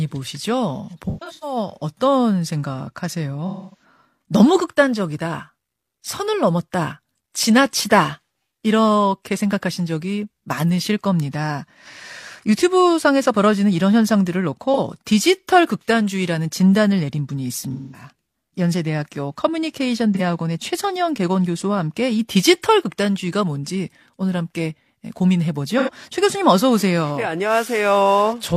보시죠? 보면서 어떤 생각하세요? 너무 극단적이다. 선을 넘었다. 지나치다. 이렇게 생각하신 적이 많으실 겁니다. 유튜브 상에서 벌어지는 이런 현상들을 놓고 디지털 극단주의라는 진단을 내린 분이 있습니다. 연세대학교 커뮤니케이션 대학원의 최선영 개건 교수와 함께 이 디지털 극단주의가 뭔지 오늘 함께 네, 고민해보죠. 최 교수님 어서 오세요. 네, 안녕하세요.